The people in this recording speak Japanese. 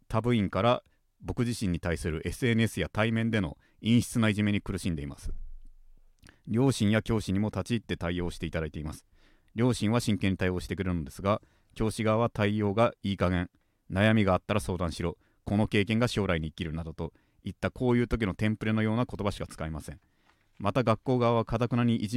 他部員から僕自身に対する SNS や対面での陰湿ないじめに苦しんでいます。両親や教師にも立ち入って対応していただいています。両親は真剣に対応してくれるのですが、教師側は対応がいい加減、悩みがあったら相談しろ、この経験が将来に生きるなどといったこういう時のテンプレのような言葉しか使いません。また学校側はかたくなにいじ